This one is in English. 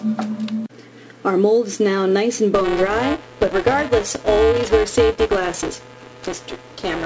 Our mold is now nice and bone dry, but regardless, always wear safety glasses, Mr. Cameraman,